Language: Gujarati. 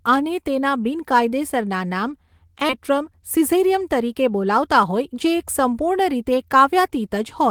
આને તેના બિનકાયદેસરના નામ એમ્ફીથિએટ્રમ સીઝેરીયમ તરીકે બોલાવતાં હોય જે એક સંપૂર્ણ રીતે કાવ્યાતીત જ